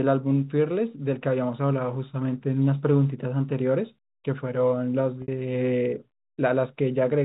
del álbum Fearless, del que habíamos hablado justamente en unas preguntitas anteriores, que fueron las de la- las que ella